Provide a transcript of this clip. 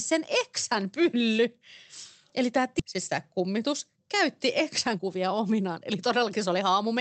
sen eksän pylly. Eli tämä siis tämä kummitus, käytti eksän kuvia ominaan. Eli todellakin se oli haamu